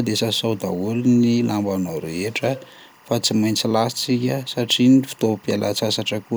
de sasao daholo ny lambanao rehetra fa tsy maintsy lasa-tsika satria ny fotoam-pialantsasatra